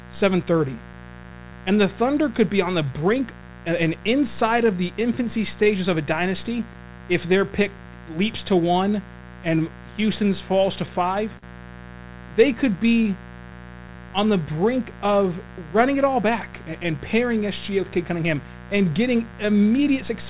7:30 and the Thunder could be on the brink uh, and inside of the infancy stages of a dynasty if their pick leaps to 1 and Houston's falls to 5, they could be on the brink of running it all back and pairing SGA with Cade Cunningham and getting immediate success